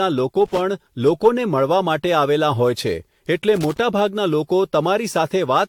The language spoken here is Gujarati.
લોકો પણ લોકોને મળવા માટે આવેલાં હોય છે, એટલે મોટાભાગના લોકો તમારી સાથે વાત